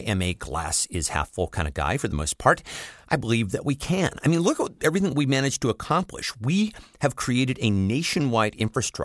am a glass is half full kind of guy for the most part, I believe that we can. I mean, look at everything we managed to accomplish. We have created a nationwide infrastructure